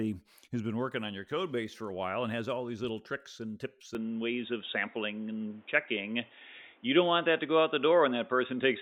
who's been working on your code base for a while and has all these little tricks and tips and ways of sampling and checking, you don't want that to go out the door when that person takes